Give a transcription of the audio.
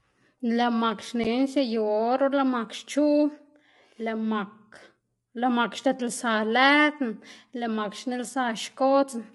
Lëꞌ mak xnenáxe yu or or lëꞌ mak xchuꞌ lëꞌ mak lëꞌ mak xdedlsa lëdna, lëꞌ mak xnilsa xkodzna.